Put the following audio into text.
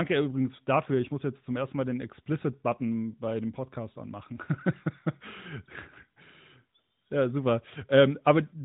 danke übrigens dafür, ich muss jetzt zum ersten Mal den Explicit-Button bei dem Podcast anmachen. Ja, super. Ähm, aber